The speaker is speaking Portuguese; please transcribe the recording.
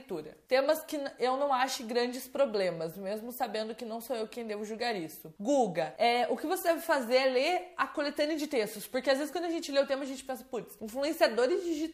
leitura. Temas que eu não acho grandes problemas, mesmo sabendo que não sou eu quem devo julgar isso. Guga, é, o que você deve fazer é ler a coletânea de textos, porque às vezes quando a gente lê o tema a gente pensa, putz, influenciadores